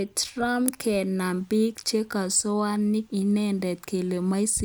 Trump kenam biik che kosoani inende kale maisubi